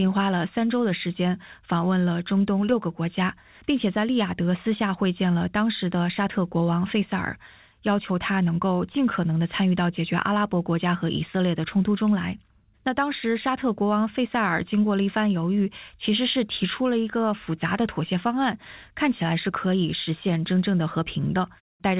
经花了三周的时间访问了中东六个国家，并且在利雅得私下会见了当时的沙特国王费萨尔，要求他能够尽可能的参与到解决阿拉伯国家和以色列的冲突中来。那当时，沙特国王费塞尔经过了一番犹豫，其实是提出了一个复杂的妥协方案，看起来是可以实现真正的和平的。带着